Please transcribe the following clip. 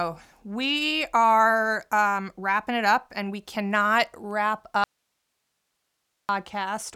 we are um, wrapping it up, and we cannot wrap up podcast